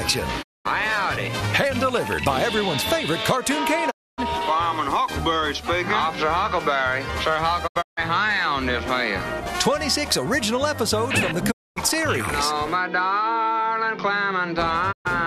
Collection. Howdy. Hand delivered by everyone's favorite cartoon canine, Farmer Huckleberry speaking. Officer Huckleberry, Sir Huckleberry Hound is here. 26 original episodes from the complete series. Oh, my darling Clementine.